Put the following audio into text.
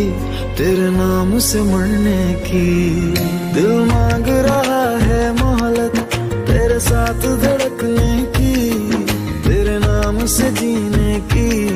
तेरे नाम से मरने की दिल मांग रहा है मोहलत तेरे साथ धड़कने की तेरे नाम से जीने की